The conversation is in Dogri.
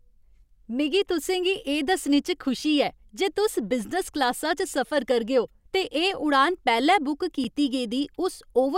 मिगी तुसें गी एह् दस्सने च खुशी ऐ जे तुस बिजनस क्लासा च सफर करगे ओ ते एह् उड़ान पैह्ले बुक कीती गेदी उस